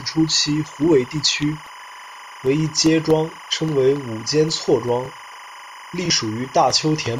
初期，虎尾地区为一街庄，称为「五间厝庄」，隶属于大丘田